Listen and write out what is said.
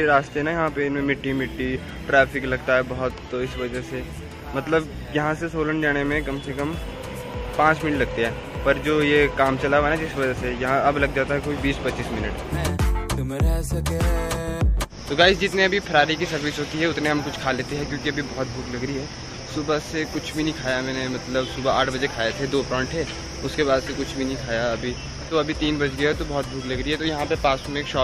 रास्ते ना यहाँ पे इनमें मिट्टी मिट्टी ट्रैफिक लगता है बहुत तो इस वजह से मतलब यहाँ से सोलन जाने में कम से कम पाँच मिनट लगते हैं पर जो ये काम चला हुआ ना जिस वजह से यहाँ अब लग जाता है कोई बीस पच्चीस मिनट तुम रह सके तो गाइस जितने अभी फरारी की सर्विस होती है उतने हम कुछ खा लेते हैं क्योंकि अभी बहुत भूख लग रही है सुबह से कुछ भी नहीं खाया मैंने मतलब सुबह आठ बजे खाए थे दो परांठे उसके बाद से कुछ भी नहीं खाया अभी तो अभी तीन बज गया तो बहुत भूख लग रही है तो यहाँ पे पास में एक शॉप